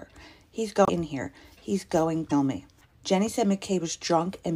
He's going in here. He's going kill me. Jenny said McKay was drunk